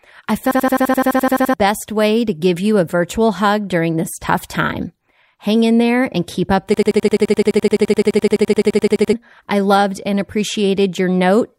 I felt best way to give you a virtual hug during this tough time. Hang in there and keep up the I loved and appreciated your note